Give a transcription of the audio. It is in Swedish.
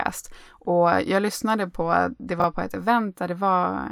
WeCast. Och jag lyssnade på, det var på ett event där det var